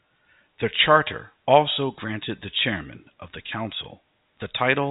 The charter also granted the chairman of the council the title